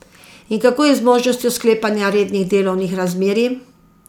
In kako je z možnostjo sklepanja rednih delovnih razmerij?